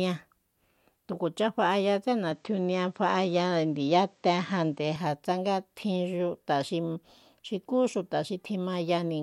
tu kuacha fa'ayatse natjunia fa'aya ndiyatéjande ja tsan tjin xuta xukú xuta xi tjimaya